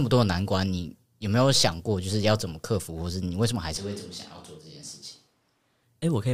么多的难关，你有没有想过，就是要怎么克服，或是你为什么还是会这么想要做这件事情？哎，我可以